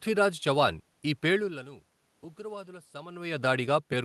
పృథ్వీరాజ్ చవాన్, ఈ పేలుళ్లను 'ఉగ్రవాదుల సమన్వయ దాడి'గా